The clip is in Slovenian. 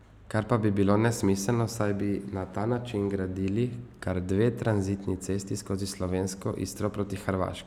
Kar pa bi bilo nesmiselno, saj bi na ta način gradili kar dve tranzitni cesti skozi slovensko Istro proti Hrvaški.